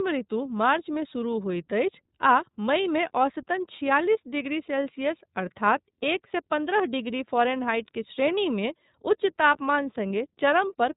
ऋतु मार्चमे शुरू होइत अछि आ मईमे औसतन छियालिस डिग्री सेल्सियस अर्थात एक सए पन्द्रह डिग्री फारेनहाइट के श्रेणीमे उच्च तापमान सङ्गे चरम पर